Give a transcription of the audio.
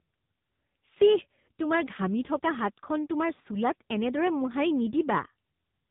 চিঃ। তোমাৰ ঘামি থকা হাতখন তোমাৰ চোলাত এনেদৰে মোহাৰি নিদিবা।